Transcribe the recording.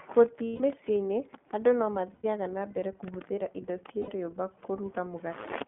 Gũthiĩ mĩciĩ-inĩ, andũ no mathiaga na mbere kũhũthĩra indo cia rĩũmba kũruga mũgate.